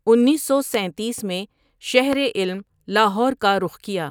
انیس سو سینتیس میں شہر علم لاہور کا رُخ کیا